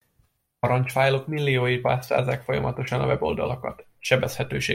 Parancsfájlok milliói pásztázzák folyamatosan a weboldalakat, sebezhetőségek